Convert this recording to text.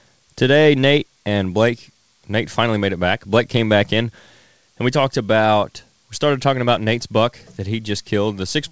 Today, Nate and Blake, Nate finally made it back. Blake came back in, and we talked about, we started talking about Nate's buck that he just killed, the